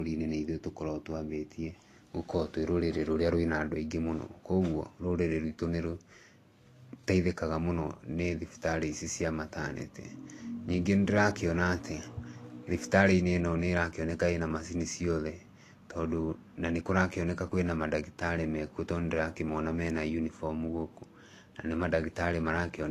bũrũrinĩ nĩ ithuĩ tũkoragwa twambĩtie gũkorwo twĩ rũrĩrĩ rũrĩa rwĩna andũ aingĩ mũno. Koguo rũrĩrĩ rũitũ nĩ rũteithĩkaga mũno nĩ thibitarĩ ici cia mataneti. Ningĩ nĩ ndĩrakĩona atĩ thibitarĩ-inĩ ĩno nĩrakĩoneka ĩna macini ciothe tondũ nĩ kũrakĩoneka kwĩna mandagĩtarĩ mekuo tondũ nĩ ndĩrakĩmona mena yunifomu gũkũ. Na nĩ mandagĩtarĩ maronekana